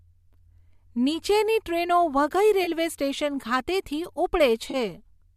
નીચેની ટ્રેનો Waghai railway station ખાતેથી ઉપડે છે